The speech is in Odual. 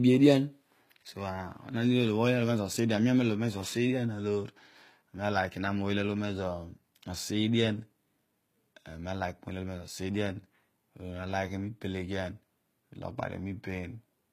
ami obhobh aloghom mezo osa edian ami aloghom mezo osa edian aami aliki na ooy olo aloghom ezo osa adi ah ooy aliki miipele ghian ooy olo ogha dio miiben